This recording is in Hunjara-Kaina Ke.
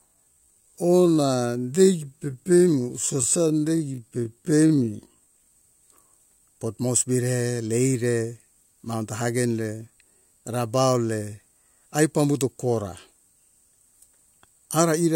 ona dei pepemu usasa da dei pepemi port moresby re lae re mount hagen re rabaul re ai pambuto kora ara